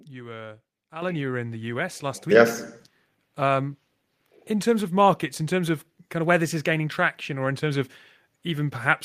You were uh, Alan. You were in the US last week. Yes. Um, in terms of markets, in terms of kind of where this is gaining traction, or in terms of even perhaps